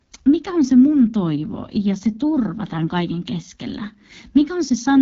mikä on se mun toivo ja se turva tämän kaiken keskellä? Mikä on se sanoma,